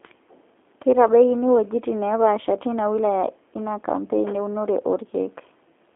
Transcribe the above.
Keitabaikini wuejitin neepaasha tena wilaya ina kaampein eunore oo lkeek